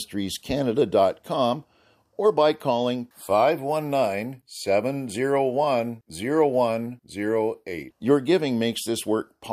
or by calling 519-701-0108. Your giving makes this work